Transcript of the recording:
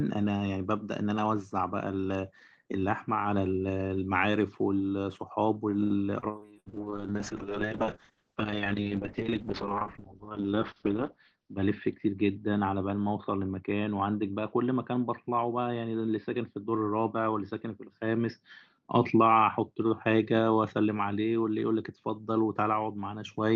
انا يعني ببدأ ان انا اوزع بقى ال- اللحمة على ال- المعارف والصحاب والقرايب والناس الغلابة فيعني بتهلك بسرعة في موضوع اللف ده بلف كتير جدا على بال ما اوصل لمكان وعندك بقى كل مكان بطلعه بقى يعني ده اللي ساكن في الدور الرابع واللي ساكن في الخامس اطلع احط له حاجه واسلم عليه واللي يقول لك اتفضل وتعالى اقعد معانا شويه